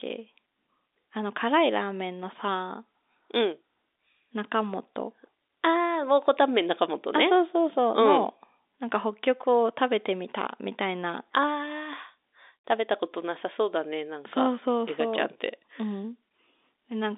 け。あの、辛いラーメンのさ、うん。中本。ああ、蒙古タンメン中本ね。そうそうそう。うん、の、なんか北極を食べてみた、みたいな。ああ、食べたことなさそうだね、なんか。そうそうそう。エガちゃんって。うん。でなん